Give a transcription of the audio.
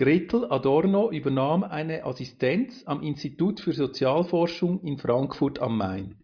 Gretel Adorno übernahm eine Assistenz am Institut für Sozialforschung in Frankfurt am Main.